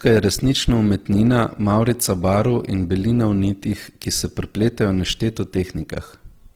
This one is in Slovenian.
je resnično umetnina, mavrica barv in belina v nitih, ki se prepletajo v nešteto tehnikah.